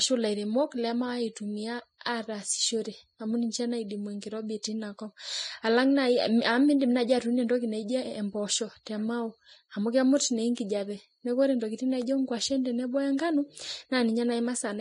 ashu ilairemok le Mao aitumia ataasishore amu ninche naidimu enkirobi tinakop. Alang nai amu midim nai atuuno entoki nijo empoosho te Mao. Amu kemut neenkijape. Neeku ore ntokiting naijo nkwashen tenebo wenkanu, na ninye nai masaa